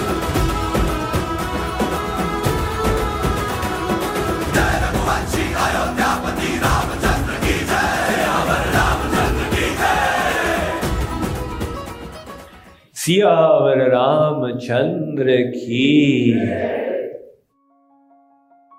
सियावर रामचंद्र की